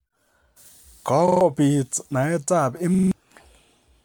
Kogobit naetab iman.